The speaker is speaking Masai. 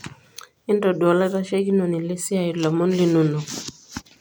Intodua olaitashekinoni lesia ilomon linonok.